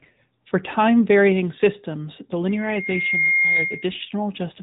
For time-varying systems, the linearization requires additional